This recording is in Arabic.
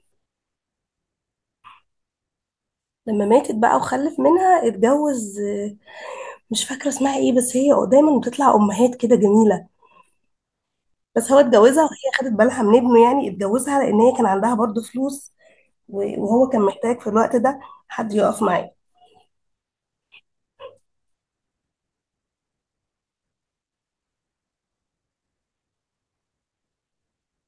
لما ماتت بقى وخلف منها اتجوز مش فاكرة اسمها ايه بس هي دايما بتطلع امهات كده جميلة بس هو اتجوزها وهي خدت بالها من ابنه يعني اتجوزها لان هي كان عندها برضو فلوس و- وهو كان محتاج في الوقت ده حد يقف معاه